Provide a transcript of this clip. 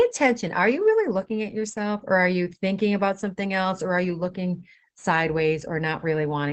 attention. Are you really looking at yourself, or are you thinking about something else, or are you looking sideways or not really wanting